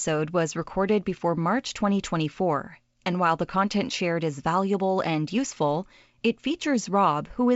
episode was recorded before March 2024, and while the content shared is valuable and useful, it features Rob, who